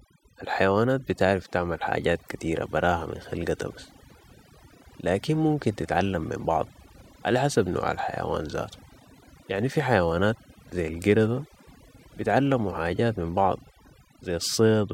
الحيوانات بتعرف تعمل حاجات كتيرة براها من خلقتا بس. لكن ممكن تتعلم من بعض ،على حسب نوع الحيوان زاتو يعني في حيوانات زي القردة بتعلمو حاجات من بعض زي الصيد و